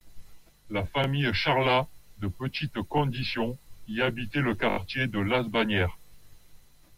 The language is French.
La famille Charlas, de petite condition, y habitait le quartier de Las Bagnères.